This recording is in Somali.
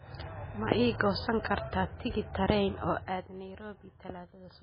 ma ii goosan kartaa tigidh tareen oo aad nairobi talaadada